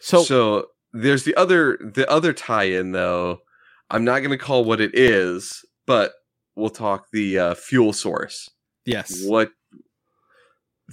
So, so there's the other the other tie-in though. I'm not going to call what it is, but we'll talk the uh, fuel source. Yes. What